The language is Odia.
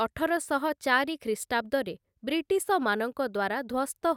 ଅଠରଶହ ଚାରି ଖ୍ରୀଷ୍ଟାବ୍ଦରେ ବ୍ରିଟିଶମାନଙ୍କ ଦ୍ୱାରା ଧ୍ୱସ୍ତ